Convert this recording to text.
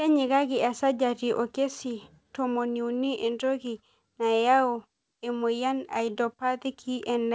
Kenyikaki esajati okesii tomoniuni entoki nayau emoyian e idiopathic EN